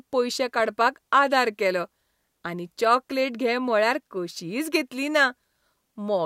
पयशे काडपाक आदार केलो आनी चॉकलेट घे म्हळ्यार कशींच घेतली ना.